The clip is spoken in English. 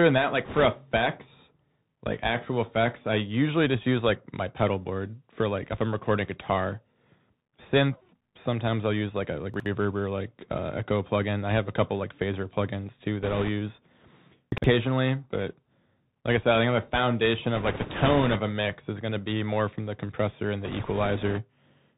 than that, like for effects, like actual effects, I usually just use like my pedal board for like if I'm recording guitar, synth. Sometimes I'll use like a like reverb or like uh, echo plugin. I have a couple like phaser plugins too that I'll use occasionally, but like I said, I think the foundation of like the tone of a mix is going to be more from the compressor and the equalizer.